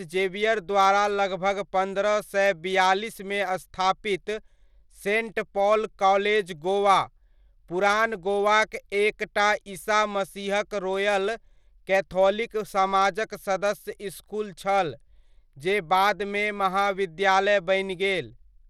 Xavier द्वारा लगभग पन्द्रह सय बियालिसमे स्थापित सेण्ट पॉल कॉलेज गोवा, पुरान गोवाक एक टा ईसा मसीहक रोयल केथोलिक समाजक सदस्य इसकुल छल, जे बादमे महाविद्यालय बनि गेल।